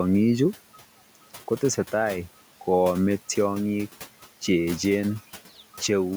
tiongichu kotesetai ko omee tiongik che echen cheu